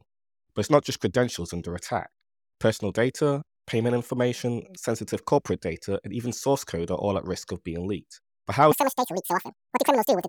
But it's not just credentials under attack. Personal data, payment information, sensitive corporate data, and even source code are all at risk of being leaked. But how is so much data leaked so often? What do criminals do with the